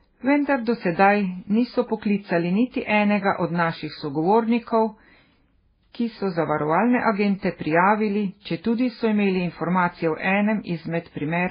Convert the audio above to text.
Vendar do sedaj niso poklicali niti enega od naših sogovornikov, ki so zavarovalne agente prijavili, četudi so imeli informacije v enem izmed primerov